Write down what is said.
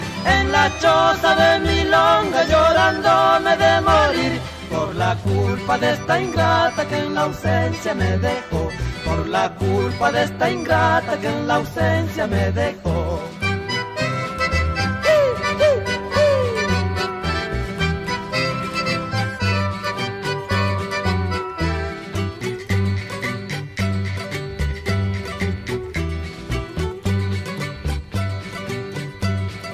en la choza de Milonga llorándome de morir, por la culpa de esta ingrata que en la ausencia me dejó, por la culpa de esta ingrata que en la ausencia me dejó.